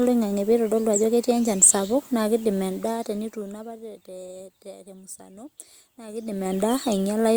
oloing'ang'e pitodolu ajo ketii enchan sapuk, nakidim endaa tenituuno apa temusano, nakidim endaa ainyalayu